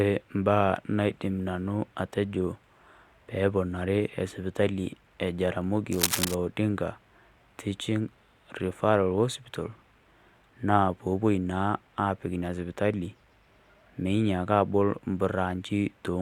embaa naidim Nanu atejo peyie eponari esipitali e Jaramogi Odinga Oginga Teaching referral hospital, naa peepoi naa aapik Ina sipitali meinyiaki abol Nena branchi